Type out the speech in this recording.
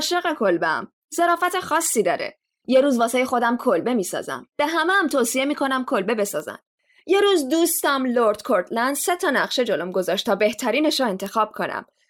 عاشق کلبم ظرافت خاصی داره یه روز واسه خودم کلبه میسازم به همه هم توصیه میکنم کلبه بسازن یه روز دوستم لورد کورتلند سه تا نقشه جلوم گذاشت تا بهترینش را انتخاب کنم